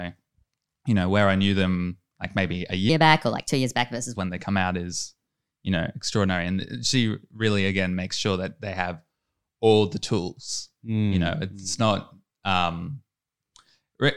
know, you know where I knew them like maybe a year back or like two years back versus when they come out is you know extraordinary and she really again makes sure that they have all the tools. Mm. You know, hmm. it's not. Um, re-